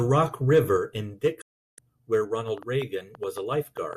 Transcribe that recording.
Rock River in Dixon where Ronald Reagan was a lifeguard.